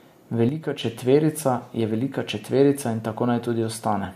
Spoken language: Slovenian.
Velika četverica je velika četverica in tako naj tudi ostane.